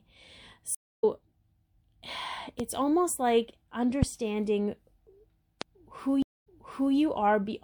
so it's almost like understanding who you are